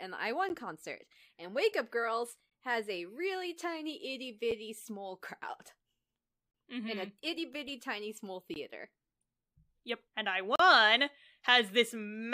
and the i1 concert and wake up girls has a really tiny itty bitty small crowd mm-hmm. in an itty bitty tiny small theater yep and i1 has this